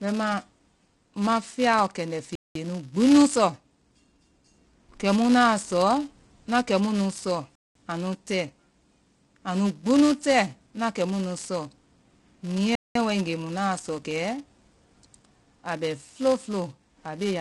bɛimaa, ŋ ma fiyaɔ kɛndɛ fen nu gbi nu sɔ. Kɛmu ŋaa sɔ ŋa kemu nu sɔ. A nu tɛ. A nu buunu tɛ. Na kemu nu sɔ. niiɛ waegee mu ŋnaa sɔ kɛ a bɛ fulo fulo a beeya